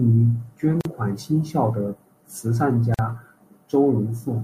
于捐款兴校的慈善家周荣富